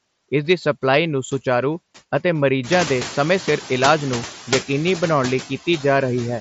ਇਸਦੀ ਸਪਲਾਈ ਨੂੰ ਸੁਚਾਰੂ ਅਤੇ ਮਰੀਜ਼ਾਂ ਦੇ ਸਮੇਂ ਸਿਰ ਇਲਾਜ ਨੂੰ ਯਕੀਨੀ ਬਣਾਉਣ ਲਈ ਕੀਤੀ ਜਾ ਰਹੀ ਹੈ।